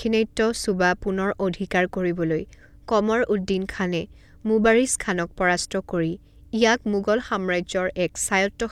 দাক্ষিণাত্য সুবা পুনৰ অধিকাৰ কৰিবলৈ কমৰ উদ্দিন খানে মুবাৰিজ খানক পৰাস্ত কৰি ইয়াক মোগল সাম্ৰাজ্যৰ এক স্বায়ত্তশাসিত